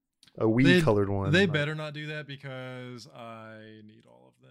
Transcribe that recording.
a Wii they, colored one. They better I, not do that because I need all of